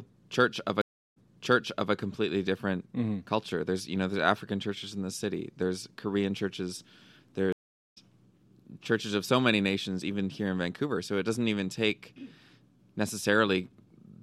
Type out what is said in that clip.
church of a completely different mm-hmm. culture. There's you know, there's African churches in the city. There's Korean churches. There's churches of so many nations, even here in Vancouver. So it doesn't even take necessarily